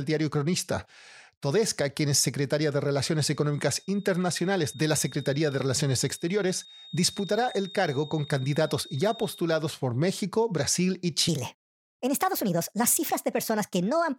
el diario Cronista. Todesca, quien es secretaria de Relaciones Económicas Internacionales de la Secretaría de Relaciones Exteriores, disputará el cargo con candidatos ya postulados por México, Brasil y Chile. En Estados Unidos, las cifras de personas que no han